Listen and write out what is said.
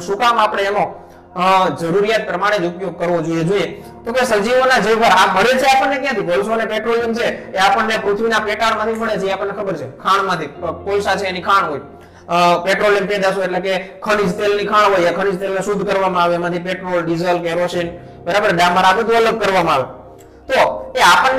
શું કામ આપણે એનો જરૂરિયાત પ્રમાણે જ ઉપયોગ કરવો જોઈએ જોઈએ તો કે સજીવોના જૈવર આ મળે છે આપણને ક્યાંથી કોલસો અને પેટ્રોલિયમ છે એ આપણને પૃથ્વીના પેટાળમાંથી મળે છે આપણને ખબર છે ખાણમાંથી કોલસા છે એની ખાણ હોય પેટ્રોલિયમ પેદાશો એટલે કે ખનિજ તેલની ખાણ હોય ખનિજ તેલને શુદ્ધ કરવામાં આવે એમાંથી પેટ્રોલ ડીઝલ કેરોસીન બરાબર ડામર આ બધું અલગ કરવામાં આવે તો એ આપણને